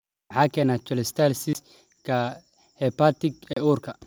Maxaa keena cholestasis-ka hepatic ee uurka?